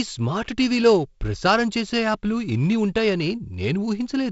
Smart టీవీలో ప్రసారం చేసే యాప్లు ఇన్ని ఉంటాయని నేను ఊహించలేదు!